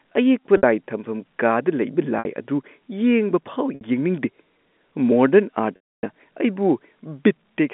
ꯑꯌꯦꯛꯄ ꯂꯥꯏ ꯊꯝꯐꯝ ꯀꯥꯗ ꯂꯩꯕ ꯂꯥꯏ ꯑꯗꯨ ꯌꯦꯡꯕ ꯐꯥꯎ ꯌꯦꯡꯅꯤꯡꯗꯦ ; ꯃꯣꯗꯔꯟ ꯑꯥꯔꯠ ꯑꯩꯕꯨ ꯕꯤꯠ